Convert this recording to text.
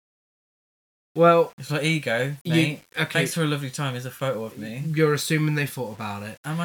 Well, it's like ego. Mate. You, okay. Thanks for a lovely time. Here's a photo of me. You're assuming they thought about it. I might